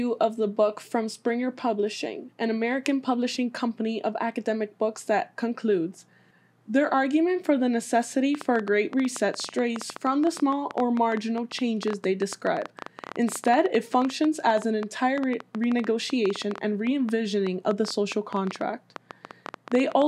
of the book from Springer Publishing, an American publishing company of academic books, that concludes Their argument for the necessity for a great reset strays from the small or marginal changes they describe. Instead, it functions as an entire re- renegotiation and re envisioning of the social contract. They